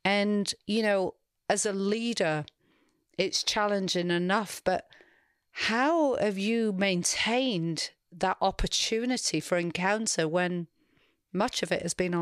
And, you know, as a leader, it's challenging enough, but how have you maintained that opportunity for encounter when much of it has been